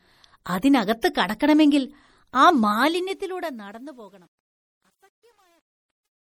അതിനകത്ത് കടക്കണമെങ്കില്‍ ആ മാലിന്യത്തിലൂടെ നടന്നുപോകണം, അസഹ്യമായ നാറ്റമാണ്.